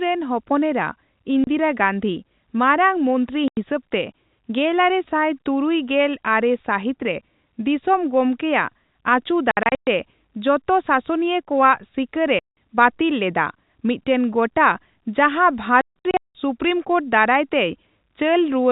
ᱨᱮᱱ ᱦᱚᱯᱚᱱᱮᱨᱟ, ᱤᱱᱫᱤᱨᱟ ᱜᱟᱱᱫᱷᱤ, ᱢᱟᱨᱟᱝ ᱢᱚᱱᱛᱨᱤ ᱦᱤᱥᱟᱹᱵᱛᱮ, ᱜᱮᱞᱟᱨᱮ ᱥᱟᱭ ᱛᱩᱨᱩᱭ ᱜᱮᱞ ᱟᱨᱮ ᱥᱟᱹᱦᱤᱛ ᱨᱮ ᱫᱤᱥᱚᱢ ᱜᱚᱢᱠᱮᱭᱟᱜ ᱟᱪᱩ ᱫᱟᱨᱟᱭ ᱛᱮ ᱡᱚᱛᱚ ᱥᱟᱥᱚᱱᱤᱭᱟᱹ ᱠᱚᱣᱟᱜ ᱥᱤᱠᱟᱹᱨ ᱮ ᱵᱟᱹᱛᱤᱞ ᱞᱮᱫᱟ, ᱢᱤᱫᱴᱮᱱ ᱜᱚᱴᱟ ᱡᱟᱦᱟᱸ ᱵᱷᱟᱨᱚᱛ ᱨᱮᱭᱟᱜ ᱥᱩᱯᱨᱤᱢ ᱠᱳᱴ ᱫᱟᱨᱟᱭ ᱛᱮᱭ ᱪᱟᱹᱞ ᱨᱩᱭᱟᱹᱲ